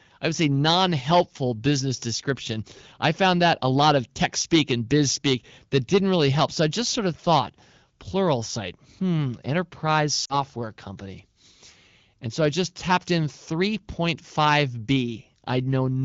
I would say, non helpful business description. I found that a lot of tech speak and biz speak that didn't really help. So I just sort of thought, plural site, hmm, enterprise software company. And so I just tapped in 3.5B. I know